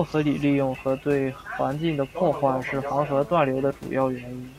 合理利用和对环境的破坏是黄河断流的主要原因